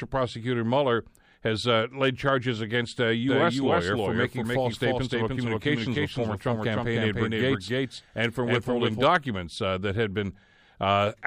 Prosecutor Mueller has uh, laid charges against a U.S. lawyer for making false statements about communications with former Trump campaign aide Rick Gates and from withholding documents uh, that had been uh,